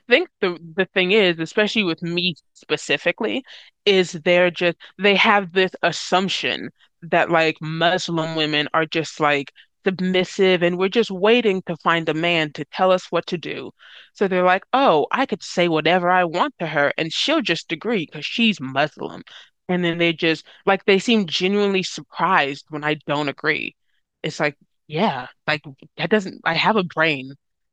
think the the thing is, especially with me specifically, is they're just they have this assumption that like Muslim women are just like submissive and we're just waiting to find a man to tell us what to do. So they're like, "Oh, I could say whatever I want to her and she'll just agree because she's Muslim." And then they just like they seem genuinely surprised when I don't agree. It's like, yeah, like that doesn't I have a brain.